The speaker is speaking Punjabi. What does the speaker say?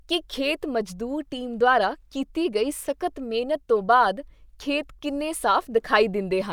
ਕਿ ਖੇਤ ਮਜ਼ਦੂਰ ਟੀਮ ਦੁਆਰਾ ਕੀਤੀ ਗਈ ਸਖ਼ਤ ਮਿਹਨਤ ਤੋਂ ਬਾਅਦ ਖੇਤ ਕਿੰਨੇ ਸਾਫ਼ ਦਿਖਾਈ ਦਿੰਦੇ ਹਨ।